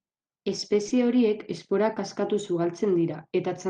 Espezie horiek esporak askatuz ugaltzen dira eta